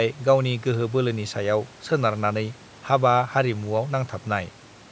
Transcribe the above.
गावनि गोहो बोलोनि सायाव सोनारनानै हाबा हारिमु आव नांथाबनाय